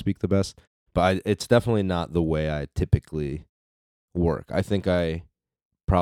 speak the best. But I, it's definitely not the way I typically work. I think I